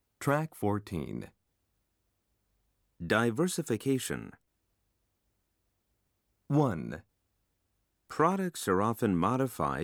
Track 14 Diversification 1. Products are often modified